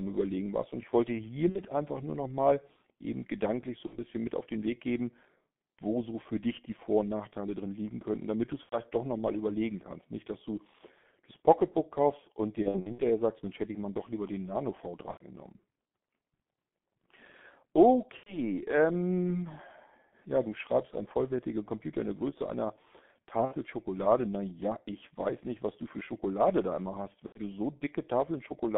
am Überlegen warst. Und ich wollte hiermit einfach nur nochmal eben gedanklich so bisschen mit auf den Weg geben, wo so für dich die Vor- und Nachteile drin liegen könnten, damit du es vielleicht doch nochmal überlegen kannst. Nicht, dass du das Pocketbook kaufst und dir dann hinterher sagst, Mensch, hätte ich mal doch lieber den Nano V3 genommen. Okay, ähm, ja, du schreibst ein vollwertiger Computer in der Größe einer Tafel Schokolade. Naja, ich weiß nicht, was du für Schokolade da immer hast. du so dicke Tafeln Schokolade